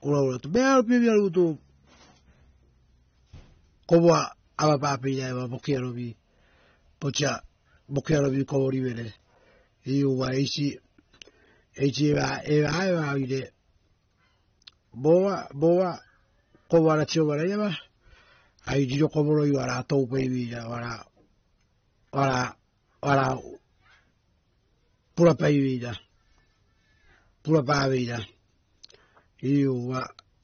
uraurato. Vearopie vira rutu kovoa avapa peira evoa vokiarivi vosa vokiarovi kovorivere. Iu uva eisi eva toupai. Oire vova kovoara sovaraiava, riro kovoroi oara toupaiveira. Iu uva